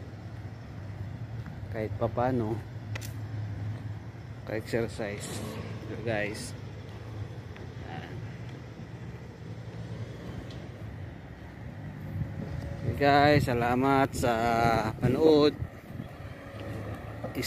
kahit paano exercise so guys okay guys salamat sa panood